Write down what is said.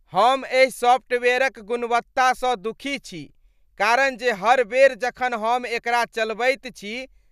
हम एहि सॉफ्टवेयरक गुणवत्तासँ दुखी छी कारण जे हर बेर जखन हम एकरा चलबैत छी